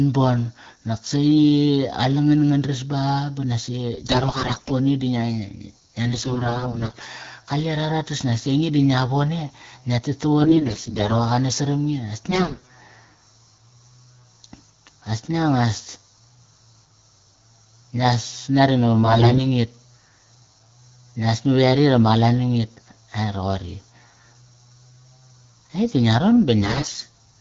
bon, nak saqi qale ngan ngan dras ba ba nasaqi gia roqa rak pone di ngia, ngia nas savaraqa unak kale ra tas nasi nge di ngia vone, ngia tet tavone. Nasi gia roqa qa nas saram nge as ngiang As ngiang as ngias nare na vama qalanangit. Ngias nava yarit ama qalanangit, a, roqori E di ngia ron ba ngias.